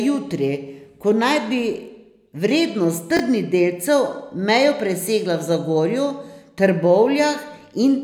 jutri, ko naj bi vrednost trdnih delcev mejo presegla v Zagorju, Trbovljah in